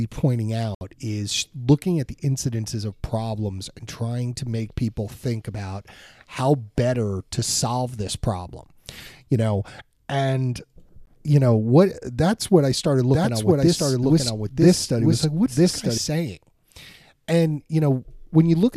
pointing out is looking at the incidences of problems and trying to make people think about how better to solve this problem you know and you know what that's what i started looking on with this with this study was like what's this guy saying and you know when you look